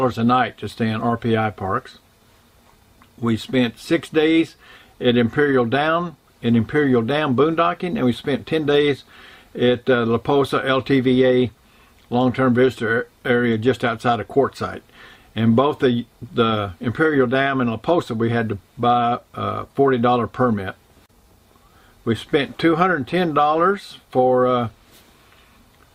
a night to stay in RPI parks. We spent six days at Imperial Dam, in Imperial Dam boondocking, and we spent 10 days at uh, La Posa LTVA long-term visitor area just outside of Quartzsite. And both the, the Imperial Dam and La Posa, we had to buy a uh, $40 permit we spent $210 for uh,